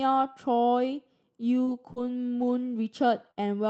Choy Eu Keng Mun Richard and